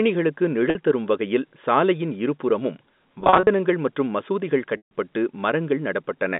பயணிகளுக்கு நிழல் தரும் வகையில் சாலையின் இருபுறமும் வாகனங்கள் மற்றும் மசூதிகள் கட்டப்பட்டு மரங்கள் நடப்பட்டன.